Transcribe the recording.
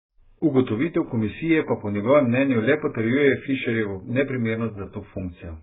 Ugotovitev komisije pa po njegovem mnenju le potrjuje Fišerjevo neprimernost za to funkcijo.